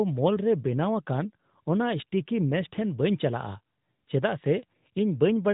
ᱢᱚᱞ ᱨᱮ ᱵᱮᱱᱟᱣ ᱟᱠᱟᱱ ᱚᱱᱟ ᱥᱴᱤᱠᱤ ᱢᱮᱥ ᱴᱷᱮᱱ ᱵᱟᱹᱧ ᱪᱟᱞᱟᱜᱼᱟ ᱪᱮᱫᱟᱜ ᱥᱮ ᱤᱧ ᱵᱟᱹᱧ